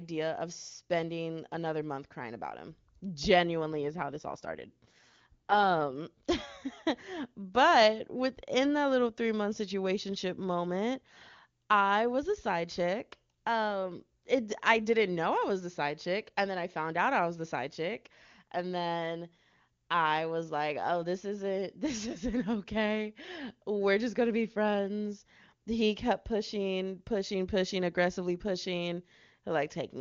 idea of spending another month crying about him. Genuinely is how this all started. Um, but within that little three month situationship moment, I was a side chick. Um, it I didn't know I was the side chick, and then I found out I was the side chick, and then I was like, "Oh, this isn't this isn't okay. We're just gonna be friends." He kept pushing, pushing, pushing, aggressively pushing to like take